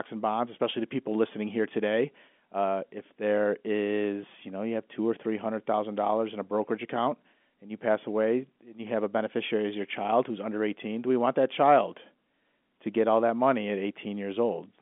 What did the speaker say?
and bonds, especially the people listening here today. Uh, if there is, you know, you have two or three hundred thousand dollars in a brokerage account, and you pass away, and you have a beneficiary as your child who's under 18, do we want that child to get all that money at 18 years old?